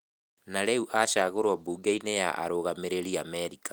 Na rĩu acagũrwo bunge-inĩ ya arũgamĩrĩri Amerika